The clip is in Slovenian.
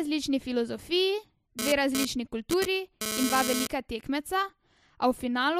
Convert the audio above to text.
različni filozofiji, dve različni kulturi in dva velika tekmeca, a v finalu